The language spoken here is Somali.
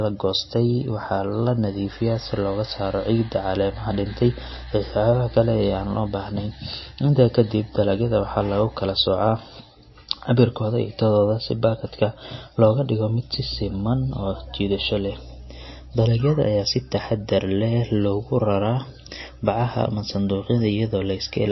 la goostay waxaa la nadiifiyaa si looga saaro ciidda, caleemaha dhintay iyo waxyaabaha kale ee aan loo baahnayn. Intaa kadib, dalagyada waxaa lagu kala soocaa cabirkooda iyo tayadooda si baakadka looga dhigo mid siman oo soo jiidasho leh. Dalagyada ayaa si taxaddar leh loogu raraa bacaha ama sanduuqyada iyadoo la iska